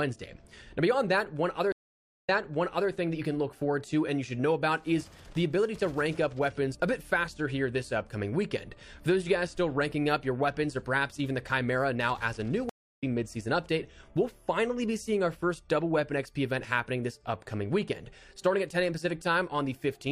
Wednesday. Now, beyond that, one other thing that you can look forward to and you should know about is the ability to rank up weapons a bit faster here this upcoming weekend. For those of you guys still ranking up your weapons or perhaps even the Chimera now as a new the mid-season update, we'll finally be seeing our first double weapon XP event happening this upcoming weekend, starting at 10 a.m. Pacific time on the 15th,